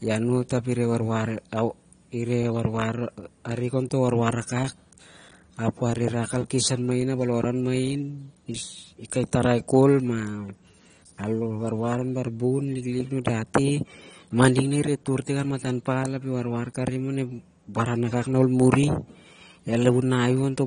anoit api reh warwar ontoh warwar akak apa reh rak al khes mahin ap al warwar mahin i- kai- tarai khol bar bun liklik anun dati. e mading na- el- unai u- on- toh